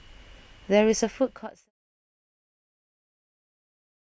there is a food court selling Xiao Long Bao behind Shannen's house